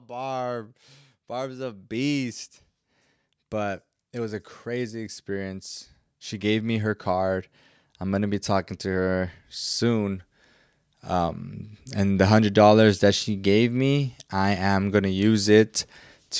Barb. Barb's a beast. But it was a crazy experience. She gave me her card. I'm gonna be talking to her soon. Um, and the hundred dollars that she gave me, I am gonna use it